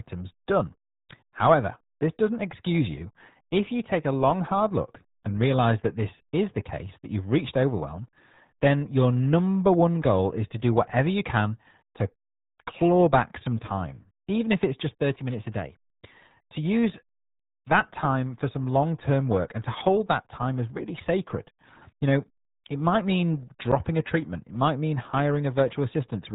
items done. However, this doesn't excuse you if you take a long, hard look and realize that this is the case, that you've reached overwhelm, then your number one goal is to do whatever you can to claw back some time, even if it's just 30 minutes a day, to use that time for some long term work and to hold that time as really sacred. You know, it might mean dropping a treatment. It might mean hiring a virtual assistant to